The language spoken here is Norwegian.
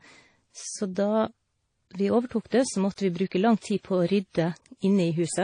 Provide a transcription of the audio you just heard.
Så da vi overtok det så måtte vi bruke lang tid på å rydde inne i huset.